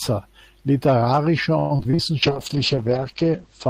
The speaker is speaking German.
literarischer und wissenschaftlicher Werke,